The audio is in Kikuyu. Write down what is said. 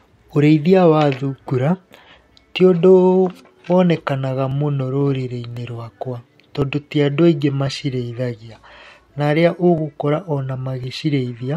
Ũrĩithia wa thungura ti ũndũ wonekanaga mũno rũrĩrĩ-inĩ rwakwa, tondũ ti andũ aingĩ macirĩithagia, na arĩa ũgũkora ona magĩcirĩithia